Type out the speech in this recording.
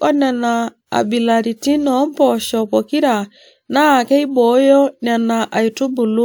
onena abilaritin oompoosho pokira naa keibooyo Nena aitubulu